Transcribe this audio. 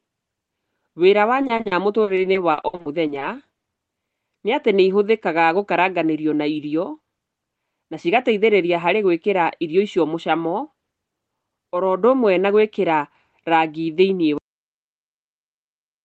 wĩra wa nyanya mũtũrĩre-inĩ wa o mũthenya nĩatĩ nĩihũthĩkaga gũkaranganĩrio na irio na cigateithĩrĩria harĩ gũĩkĩra irio icio mũcamo oro ũndũ ũmwe na gũĩkĩra rangi thĩ-inĩ